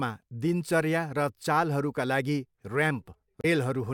दिनचर्या र चालहरूका लागि र्याम्प रेलहरू